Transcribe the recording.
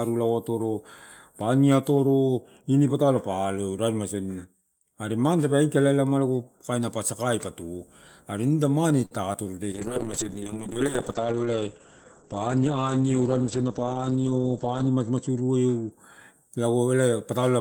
arulalau atoro pa ani atoro, ini patalo pa atodia eu umado mane tape aikala kain ma sakai ai pa tu. Are nida mane ta atorosada raremai sodina, umaelae pataloai pa ani eu, rarema sodina pa ani eu, pa ani masumasu eu, lago elae patolo